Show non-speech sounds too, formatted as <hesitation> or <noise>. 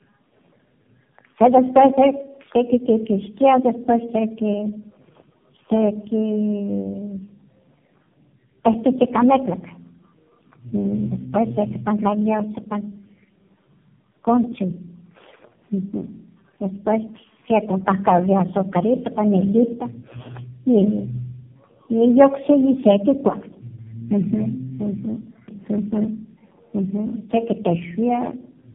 se depsués sekikikixtia, despues seki seki tehtesi ika metlatl, <hesitation> después sekipantlalia oksepa kontzi, <hesitation> después sekonkahkawilia azucarito, panelitah, y yoksi yisekikua, <hesitation> sekitexwia.